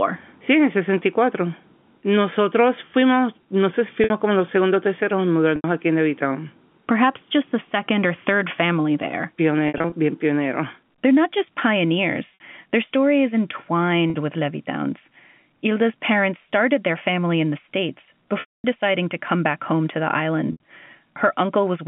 Sí, en 64. Nosotros fuimos, no sé si fuimos como los segundos o terceros en mudarnos aquí en Levittown. Perhaps just the second or third family there. Pionero, bien pionero. They're not just pioneers. Their story is entwined with Levittown's. Hilda's parents started their family in the States before deciding to come back home to the island. Her uncle was